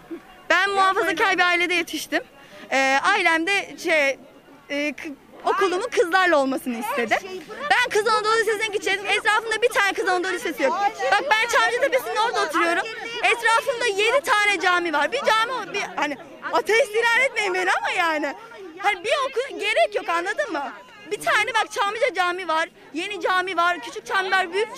Ben muhafazakar bir ailede yetiştim. Ee, ailem de şey, e, okulumun kızlarla olmasını istedi. Şey, ben Kız Anadolu Lisesi'ne gideceğim. Şey, etrafımda bir tane Kız Anadolu Lisesi yok. Bak ben Çamcı Tepesi'nin orada oturuyorum. Etrafında yedi tane cami var. Bir cami, bir hani ateist ilan etmeyin beni ama yani. Hani bir okul gerek yok anladın mı? Bir tane bak Çamlıca cami var, yeni cami var, küçük cami var, büyük